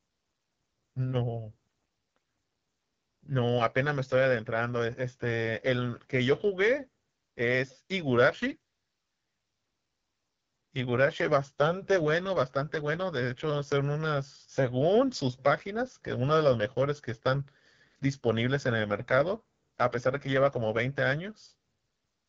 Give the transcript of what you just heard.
No, no, apenas me estoy adentrando. e- Este, el que yo jugué es Higurashi. Higurashi bastante bueno, bastante bueno. De hecho, son unas, según sus páginas, que una de las mejores que están disponibles en el mercado, a pesar de que lleva como 20 años.